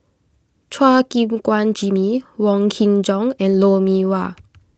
Chua Gim Guan Jimmy Wong Kin Jong and Lou Mee Wah